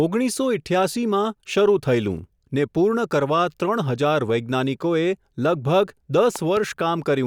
ઓગણીસો ઇઠ્યાસી માં શરુ થયેલું, ને પૂર્ણ કરવા ત્રણ હજાર વૈજ્ઞાનિકોએ, લગભગ દસ વર્ષ કામ કર્યું